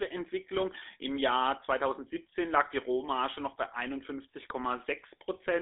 Entwicklung. Im Jahr 2017 lag die Rohmarge noch bei 51,6 Prozent,